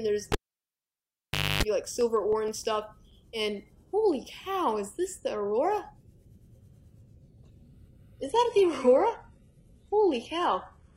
there's you like silver ore and stuff. And holy cow, is this the Aurora? Is that the Aurora? Holy cow.